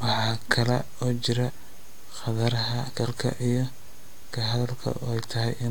Waxa kale oo jira khataraha ka qaybgalka iyo ka hadalka oo ay tahay in